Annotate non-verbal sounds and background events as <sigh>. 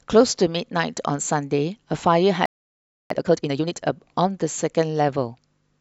close to midnight on Sunday a fire had occurred in a unit <hesitation> on the second level